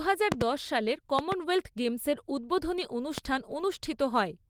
হাজার দশ সালের কমনওয়েলথ গেমসের উদ্বোধনী অনুষ্ঠান অনুষ্ঠিত হয়।